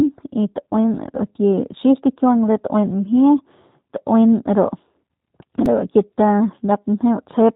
y ru ki raxi stikiuang ndujuy tain mjie tauin ru kit nep njeu tsjep